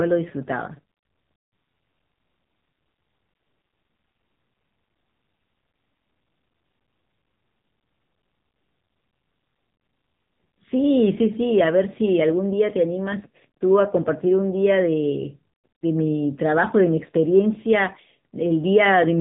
lo disfrutaba. Sí, sí, sí, a ver si algún día te animas tú a compartir un día de, de mi trabajo, de mi experiencia, el día de